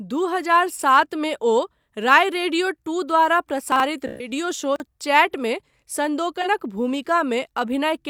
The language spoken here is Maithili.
दू हजार सात मे ओ राय रेडियो२ द्वारा प्रसारित रेडियो शो 'चैट' मे सन्दोकनक भूमिकामे अभिनय